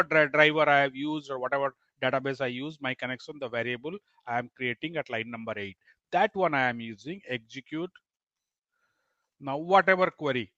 dri driver I have used or whatever database I use, my connection, the variable I am creating at line number eight. That one I am using execute. Now whatever query,